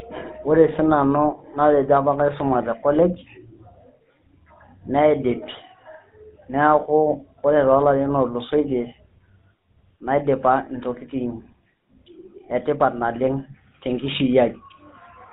ore si nanu natejo apa kaisuma te college naidip neeku ore toolarin ootulusoitie naidipa intokitin e tipat naleng tenkishui ai.